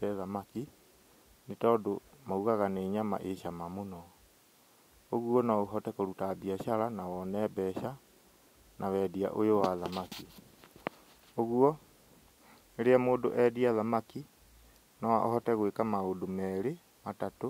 thamaki, nĩ tondũ moigaga nĩnyama ĩcama mũno, ũguo no ũhote kũruta biacara na wone mbeca na wendia ũyũ wa thamaki, ũguo rĩrĩa mũndũ endia thamaki, noahote gwĩka maũndũ merĩ, matatũ,